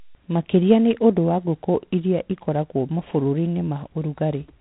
Makĩria nĩ ũndũ wa ngũkũ iria ikoragwo mabũrũri-inĩ ma ũrugarĩ.